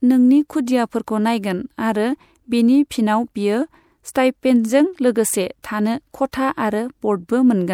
नोंनि खुदियाफोरखौ नायगोन आरो बेनि फिनाव बियो स्टाइपेन्डजों लोगोसे थानो खथा आरो ब'र्डबो मोनगोन।